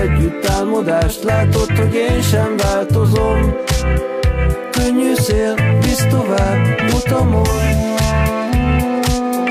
együtt álmodást Látod, hogy én sem változom könnyű szél, visz tovább, buta moly